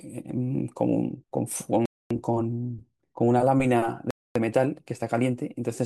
em, como un- con, fu- con, con- con una lámina de metal que está caliente, entonces